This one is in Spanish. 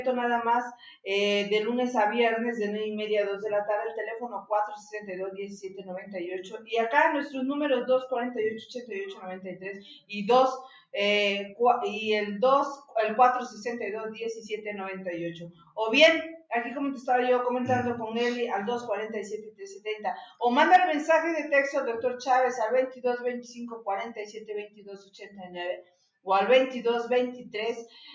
nada más eh, de lunes a viernes, de 9 y media a 2 de la tarde, el teléfono 462-1798. Y acá nuestros números 248-8893 y 2... Eh, y el 2, el 462-1798. O bien aquí como te estaba yo comentando con Eli, al 247-370, o manda el mensaje de texto al doctor Chávez al 22 25 47 22 89 o al 22 23